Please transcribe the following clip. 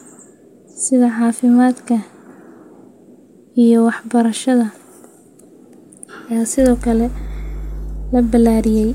sida caafimaadka iyo waxbarashada ayaa sidoo kale la ballaariyay,